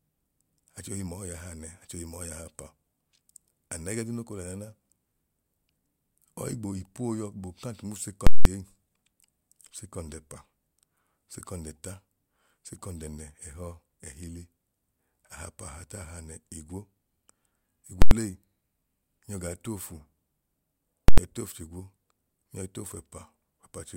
achohi mọọ ọyahaanẹ achohi mọọ ọya haapa an ẹgẹduu noko le naana ọyi gboo ipu ooyọ gboo count nmuu second ei second ẹpa second ẹta second ẹnẹ ẹhọ ẹhili ahaapa ahata ahaanẹ igwo igwolei nyọ gaa t'ofu yẹ t'ofuchigwo nyọi t'ofẹpa ofẹpachigwo